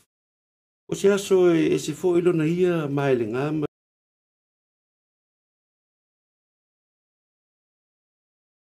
O se aso e, e se fo ilo na ia mai le ngama